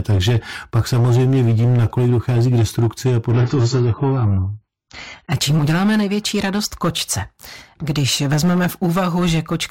Takže pak samozřejmě vidím, nakolik dochází k destrukci a podle toho se zachovám. No. A čím uděláme největší radost kočce? Když vezmeme v úvahu, že kočka